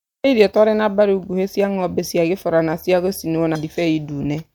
Harĩ irio twarĩ na mbaru nguhĩ cia ng'ombe cia kĩborana cia gũcinwo na ndibei ndune.